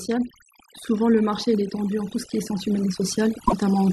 sociales. Souvent, le marché il est tendu en tout ce qui est sciences humaines et sociales, notamment en